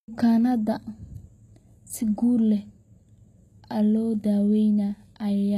Bukaannada si guul leh loo daweeyay ayaa